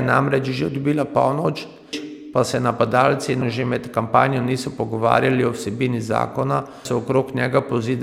Prvič, ura je namreč že odbila polnoč, pa se napadalci že med kampanjo niso pogovarjali o vsebini zakona, so okrog njega pozidali